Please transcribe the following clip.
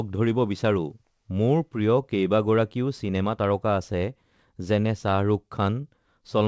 ধৰিব বিচাৰোঁ মোৰ প্ৰিয় কেইবাগৰাকীও চিনেমা তাৰকা আছে, যেনে শ্বাহৰুখ খান,